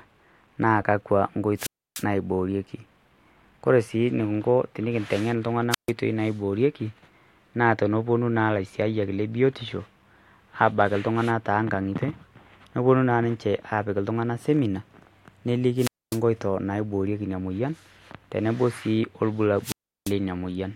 naa kakwa nkoitoi naiboorieki. Kore sii nikinko tenikintengen ltungana nkoitoibnaiboorieki naa teneponu naa lasiayak le biotisho abaak ltungana too nkangitie neponu naa ninche aapik ltungana simina neliki nkoito naiboorikie ina moyian tenebo sii oolbulabul le ina moyian.